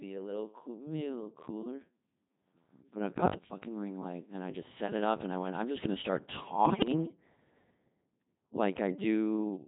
maybe a little cool, a little cooler. But I've got the fucking ring light and I just set it up and I went, I'm just going to start talking like I do